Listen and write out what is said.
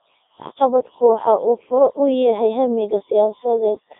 Waxqabadku waxa uu fure u yahay hammiga siyaasadeed